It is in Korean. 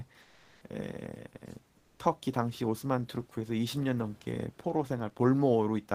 에, 터키 당시 오스만 투르크에서 20년 넘게 포로 생활 볼모로